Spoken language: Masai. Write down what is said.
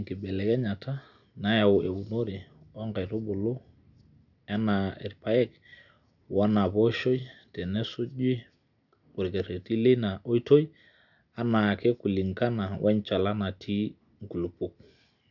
enkibelekenyata nayau eunore oo nkaitubulu enaa irpaek woinapooshoi tenesuju orkereti leina oitoi anaake kulinkana we nchalan natii nkulupuok.